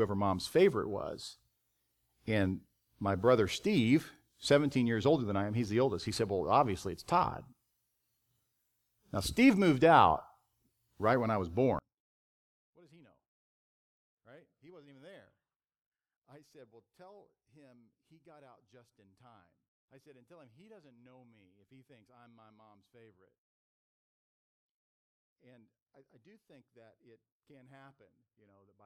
whoever mom's favorite was. And my brother Steve, 17 years older than I am, he's the oldest. He said, Well, obviously it's Todd. Now, Steve moved out right when I was born. What does he know? Right? He wasn't even there. I said, Well, tell him he got out just in time. I said, and tell him he doesn't know me if he thinks I'm my mom's favorite. And I, I do think that it can happen, you know, that by